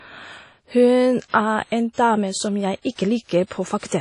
Hun er en dame som jeg ikke liker på fakultetet.